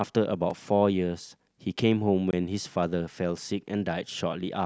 after about four years he came home when his father fell sick and died shortly